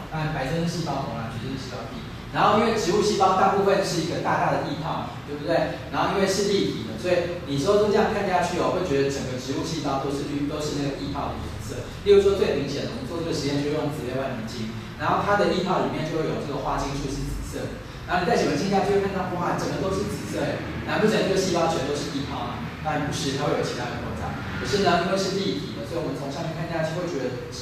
按白色是细胞膜啊，橘色是细胞壁。然后因为植物细胞大部分是一个大大的液泡，对不对？然后因为是立体的，所以你说都这样看下去哦，会觉得整个植物细胞都是绿，都是那个液泡。的例如说最明显的，我们做这个实验就用紫色万年青，然后它的液泡里面就会有这个花青素是紫色，然后你在显微镜下就会看到哇，整个都是紫色，难不成这个细胞全都是液泡吗？当然不是，它会有其他的构造，可是呢，因为是立体的？所以我们从上面看下去会觉得